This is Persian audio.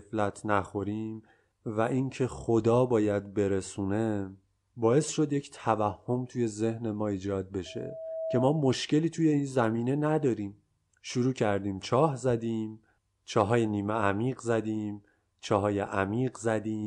قفلت نخوریم و اینکه خدا باید برسونه باعث شد یک توهم توی ذهن ما ایجاد بشه که ما مشکلی توی این زمینه نداریم شروع کردیم چاه زدیم چاهای نیمه عمیق زدیم چاهای عمیق زدیم